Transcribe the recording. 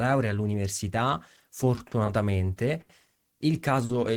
laurea, all'università, fortunatamente, il caso,